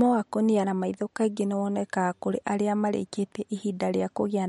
wa kũniara maitho kaingĩ nĩ wonekaga kũrĩ arĩa marĩĩkĩtie ihinda rĩa kũgĩa